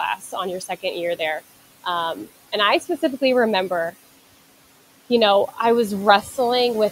class on your second year there. Um, and I specifically remember, you know, I was wrestling with